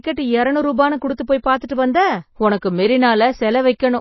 Ticket எரனுரு ரூபான்னு குடுத்துப் போய் பாத்துட்டு வந்த . உனக்கு மெரினால செல வைக்கனும்